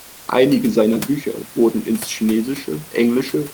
Einige seiner Bücher wurden ins Chinesische, Englische,